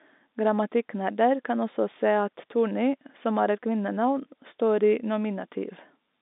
Grammatikknerder kan også se at Thorni, som er et kvinnenavn, står i nominativ.